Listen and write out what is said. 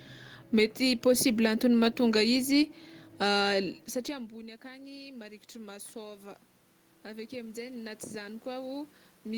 mety possible antony mahatonga izy satria ambony akany marikitry masôva, aveke aminjegny na tsy zagny koa misy